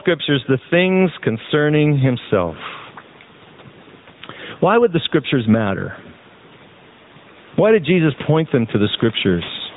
scriptures the things concerning himself. Why would the scriptures matter? Why did Jesus point them to the scriptures?